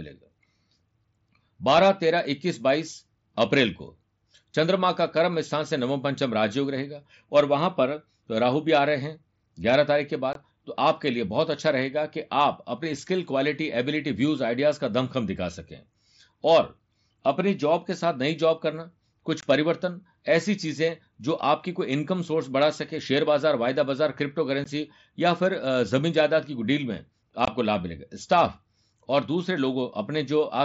मिलेगा बारह तेरह इक्कीस बाईस अप्रैल को चंद्रमा का कर्म स्थान से नवम पंचम राजयोग रहेगा और वहां पर तो राहु भी आ रहे हैं ग्यारह तारीख के बाद तो आपके लिए बहुत अच्छा रहेगा कि आप अपनी skill quality ability views ideas का दमखम दिखा सकें और अपनी जॉब के साथ नई जॉब करना कुछ परिवर्तन ऐसी चीज़ें जो आपकी कोई इनकम सोर्स बढ़ा सके शेयर बाजार वायदा बाजार क्रिप्टो करेंसी या फिर ज़मीन जायदाद की डील में आपको लाभ मिलेगा स्टाफ और दूसरे लोगों अपने जो